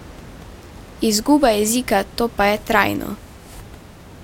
Izguba jezika, to pa je trajno!